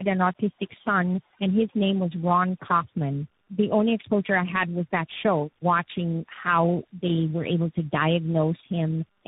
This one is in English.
an autistic son, and his name was Raun Kaufman. The only exposure I had was that show, watching how they were able to diagnose him